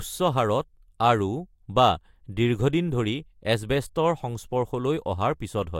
উচ্চ হাৰত আৰু/বা দীৰ্ঘদিন ধৰি এছবেষ্টছৰ সংস্পৰ্শলৈ অহাৰ পিছত